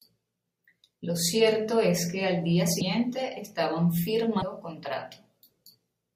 Lo cierto es que al día siguiente estaban firmando contrato.